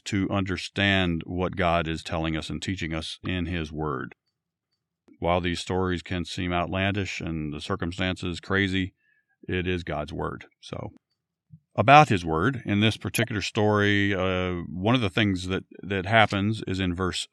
to understand what God is telling us and teaching us in His Word. While these stories can seem outlandish and the circumstances crazy, it is God's Word. So, about His Word, in this particular story, uh, one of the things that, that happens is in verse